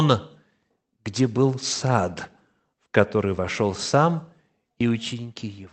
где был сад, в который вошел сам и ученики его.